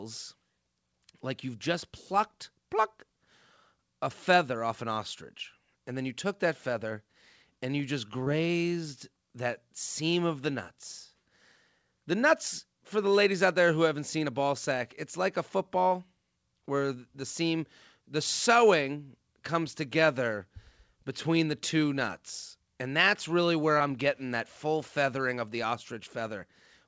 like you've just plucked, pluck, a feather off an ostrich. And then you took that feather and you just grazed that seam of the nuts. The nuts, for the ladies out there who haven't seen a ball sack, it's like a football where the seam, the sewing comes together between the two nuts. And that's really where I'm getting that full feathering of the ostrich feather.